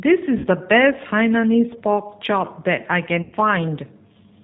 this is the best Hainanese Pork Chop that I can find